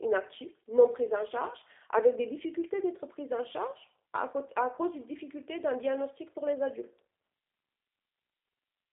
inactives, non prises en charge, avec des difficultés d'être prises en charge à, co- à cause d'une difficulté d'un diagnostic pour les adultes.